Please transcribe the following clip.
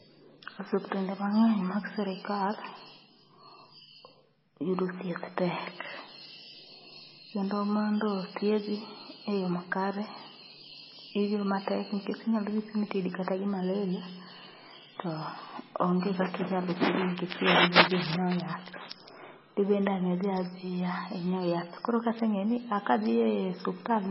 Osiptende mang'eny mag sirikal, yudo thieth tek. Kendo mondo othiedhi e yo makare, iyweyo matek nikech inyalo dhi pimi tiyudi kata gi maleria. To onge kakinyalo thiedhi nikech yath. Tibende an'g nidhi adhiya ing'iew yath. Koro kaseng'e ni a kadhiye suptal